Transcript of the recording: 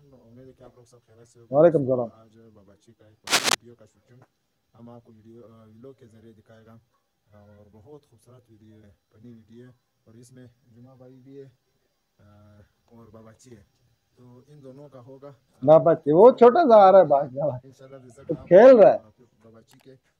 उम्मीद है कि आप लोग सब खैरियत से वालेकुम सलाम आज बाबाची का एक नई वीडियो का शूटिंग हम आपको वीडियो व्लॉग के ज़रिए दिखाएगा और बहुत खूबसूरत वीडियो है बनी वीडियो है और इसमें जुमा भाई भी है और बाबाची है तो इन दोनों का होगा बाबाची वो छोटा सा आ रहा है बात खेल रहा है बाबाची के